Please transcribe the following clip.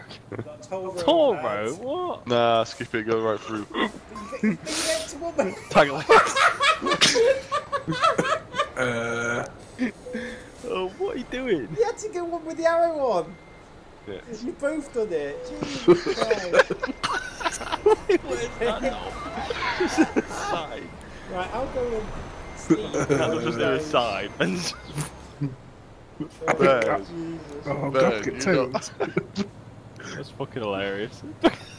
toll road. road? What? Nah, skip it, go right through. Tag Uh. Oh, what are you doing? You had to go one with the arrow on. Yeah. You both done it. Jesus Christ. that Right, I'll go in just there aside and. Bird. Oh, Bird, you got... That's fucking hilarious.